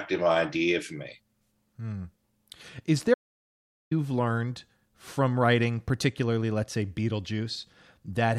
idea for me. Hmm. Is there you've learned from writing, particularly, let's say, Beetlejuice, that